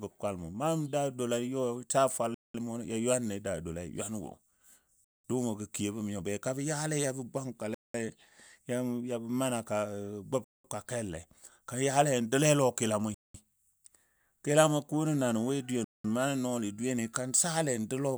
fwalmo. Nan daa doula yɔi saa fwalmo ni ywanle daa doulai ywan wo. Dʊʊmo gə kiyobəm nyo, beka bə yale yabɔ bwankale yabɔ manaka gʊbka kelle. Ka yale doule lɔ kɨla moi, kɨla mo ko gənanɔ we dweyen na nɔɔli dweyeni kan saale dou lɔgɔ,